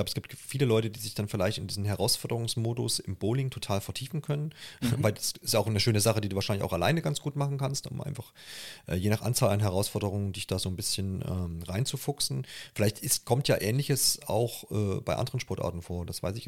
es gibt viele Leute, die sich dann vielleicht in diesen Herausforderungsmodus im Bowling total vertiefen können, mhm. weil das ist auch eine schöne Sache, die du wahrscheinlich auch alleine ganz gut machen kannst, um einfach äh, je nach Anzahl an Herausforderungen dich da so ein bisschen ähm, reinzufuchsen. Vielleicht ist, kommt ja Ähnliches auch äh, bei anderen Sportarten vor, das weiß ich